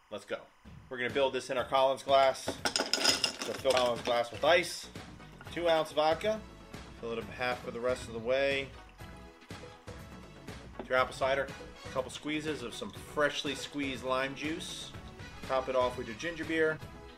Let's go. We're going to build this in our Collins glass. So fill Collins glass with ice. Two ounces vodka. Fill it about half of the rest of the way. your apple cider. A couple squeezes of some freshly squeezed lime juice. Top it off with your ginger beer.